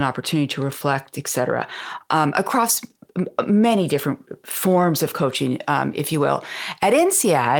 opportunity to reflect, etc. Um, across many different forms of coaching, um, if you will. At INSEAD,